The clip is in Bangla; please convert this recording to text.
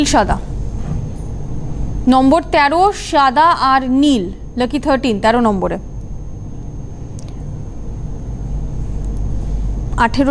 সাদা নম্বর তেরো সাদা আর নীল লাকি থার্টিন তেরো নম্বরে আঠেরোশো